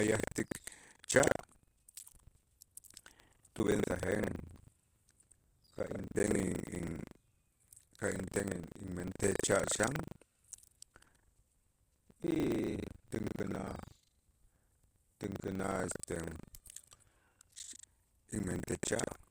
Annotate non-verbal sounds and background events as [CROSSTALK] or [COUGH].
kumeyajtik cha' tub'ensajen ka' inten in- in ka' inten in- inmentej cha' xan y tinkänaj, tinkänaj este [NOISE] inmentej cha',